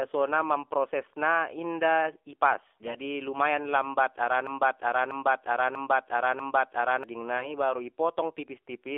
biasona mam proses na inda ipas jadi lumayan lambat harana daging nai baru i potong tipis tipis